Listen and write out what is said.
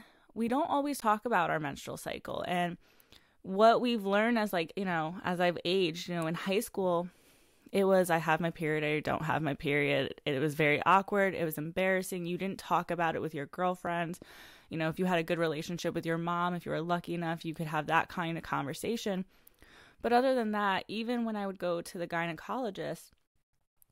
we don't always talk about our menstrual cycle and what we've learned as like, you know, as I've aged, you know, in high school, it was, I have my period, I don't have my period. It was very awkward. It was embarrassing. You didn't talk about it with your girlfriend. You know, if you had a good relationship with your mom, if you were lucky enough, you could have that kind of conversation. But other than that, even when I would go to the gynecologist,